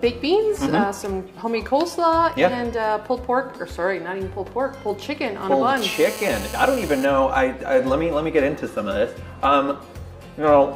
baked beans, mm -hmm. some homemade coleslaw, and uh, pulled pork, or sorry, not even pulled pork, pulled chicken on pulled a bun. Pulled chicken. I don't even know. I, I, let me let me get into some of this. Um, you know,